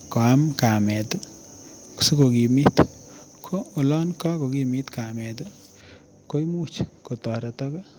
koam kamet sikokimit, ko olon kokokimit kamet ko imuch otoretok